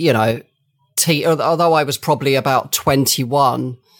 you know, te- although I was probably about 21,